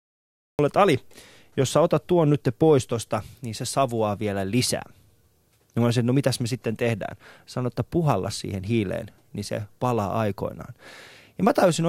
mulle, että Ali, jos sä otat tuon nyt pois tosta, niin se savuaa vielä lisää. Ja mä sanoin, no mitäs me sitten tehdään? Sanoi, että puhalla siihen hiileen, niin se palaa aikoinaan. Ja mä täysin